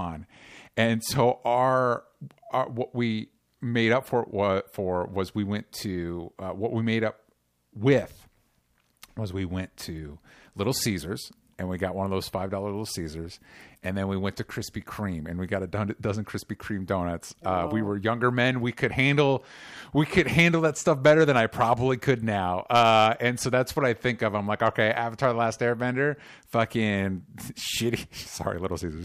gone and so our, our what we made up for what for was we went to uh, what we made up with was we went to Little Caesars and we got one of those five dollar Little Caesars, and then we went to Krispy Kreme and we got a dozen Krispy Kreme donuts. Uh, We oh. were younger men; we could handle, we could handle that stuff better than I probably could now. Uh, and so that's what I think of. I'm like, okay, Avatar: The Last Airbender, fucking shitty. Sorry, Little Caesars,